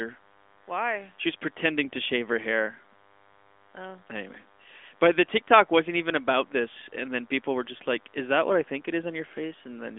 Why? She's pretending to shave her hair. Oh. Anyway, but the TikTok wasn't even about this, and then people were just like, "Is that what I think it is on your face?" And then